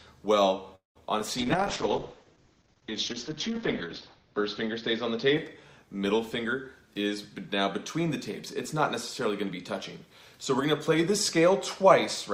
Well, on a C natural, it's just the two fingers. First finger stays on the tape, middle finger is now between the tapes. It's not necessarily gonna be touching. So we're gonna play this scale twice